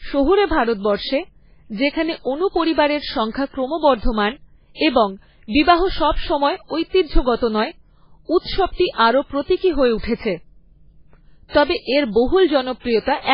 শহুরে ভারতবর্ষে, যেখানে অণুপরিবারের সংখ্যা ক্রমবর্ধমান এবং বিবাহ সবসময় ঐতিহ্যগত নয়, উৎসবটি আরও প্রতীকী হয়ে উঠেছে, তবে এর বহুল জনপ্রিয়তা